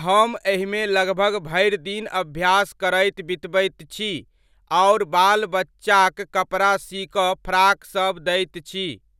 हम एहिमे लगभग भरि दिन अभ्यास करैत बितबैत छी आओर बाल बच्चाक कपड़ा सी कऽ फ्राक सब दैत छी।